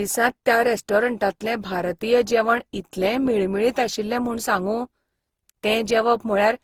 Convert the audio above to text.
पॅरिसांत त्या रेस्टॉरंटांतलें भारतीय जेवण इतलें मिळमिळीत आशिल्लें म्हूण सांगूं, तें जेवप म्हळ्यार